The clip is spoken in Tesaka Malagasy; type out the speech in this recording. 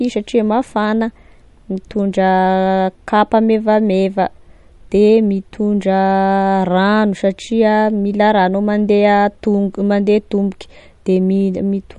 satria mafagna, mitondra kapa mevameva, de mitondra ragno satria mila ragno mandeha tong- mande tomboky de mil- mitondra